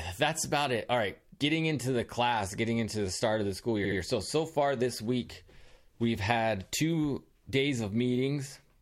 that's about it. All right, getting into the class, getting into the start of the school year. So, so far this week, we've had two days of meetings.